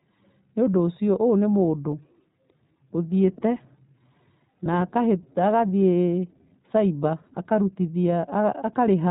Nĩ ũndũ ũcio, ũyũ nĩ mũndũ, ũthiĩte na agathiĩ cyber akarutithia, akarĩha